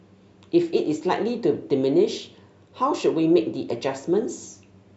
if it is likely to diminish how should we make the adjustments